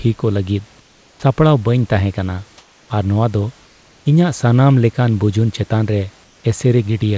fee ᱠᱚ ᱞᱟᱹᱜᱤᱫ ᱥᱟᱯᱲᱟᱣ ᱵᱟᱹᱧ ᱛᱟᱦᱮᱸ ᱠᱟᱱᱟ, ᱟᱨ ᱱᱚᱶᱟ ᱫᱚ ᱤᱧᱟᱹᱜ ᱥᱟᱱᱟᱢ ᱞᱮᱠᱟᱱ ᱵᱩᱡᱩᱱ ᱪᱮᱛᱟᱱ ᱨᱮ ᱮᱥᱮᱨᱮ ᱜᱤᱰᱤ